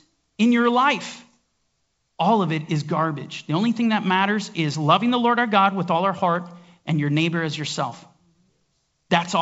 in your life all of it is garbage. The only thing that matters is loving the Lord our God with all our heart and your neighbor as yourself. That's